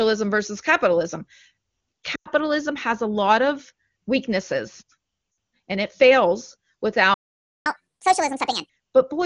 socialism versus capitalism, capitalism has a lot of weaknesses and it fails without socialism stepping in. But boy,